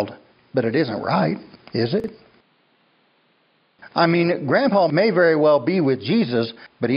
but it isn't right, is it? I mean, Grandpa may very well be with Jesus, but he